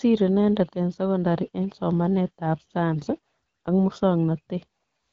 inendet eng secondary eng somanetab science ak musoknotet